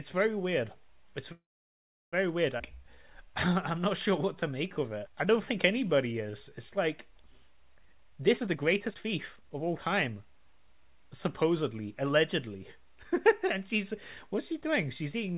it's very weird. It's very weird. like, I'm not sure what to make of it. I don't think anybody is. It's like, this is the greatest thief of all time. Supposedly, allegedly. and she's what's she doing? She's eating